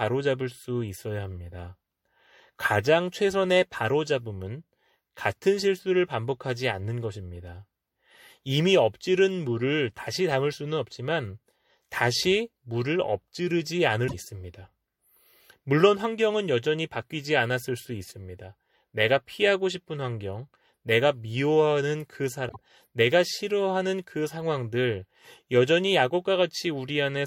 바로잡을 수 있어야 합니다. 가장 최선의 바로잡음은 같은 실수를 반복하지 않는 것입니다. 이미 엎지른 물을 다시 담을 수는 없지만 다시 물을 엎지르지 않을 있습니다. 물론 환경은 여전히 바뀌지 않았을 수 있습니다. 내가 피하고 싶은 환경, 내가 미워하는 그 사람, 내가 싫어하는 그 상황들, 여전히 야곱과 같이 우리 안에